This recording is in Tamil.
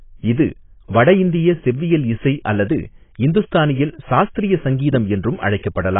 இது வடஇந்திய செவ்வியல் இசை அல்லது இந்துஸ்தானியில் சாஸ்திரிய சங்கீதம் என்றும் அழைக்கப்படலாம்.